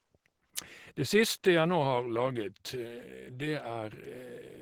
Det siste jeg nå har laget, det er